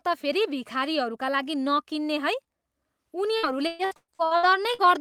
त फेरि भिखारीहरूका लागि नकिन्ने है। उनीहरूले यसको कदर नै